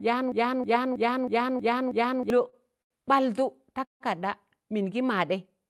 ịlọ ɓaltụ takarda mịn gị maadẹ